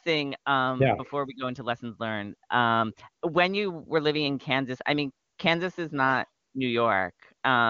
thing um, yeah. before we go into lessons learned. Um, when you were living in Kansas, I mean, Kansas is not New York, um,